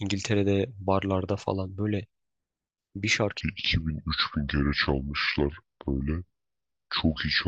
İngiltere'de barlarda falan böyle bir şarkıyı 2000-3000 kere çalmışlar. Böyle çok iyi